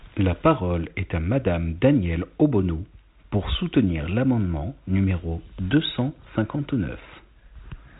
La parole est à Madame Danièle Obono, pour soutenir l’amendement numéro deux cent cinquante-neuf.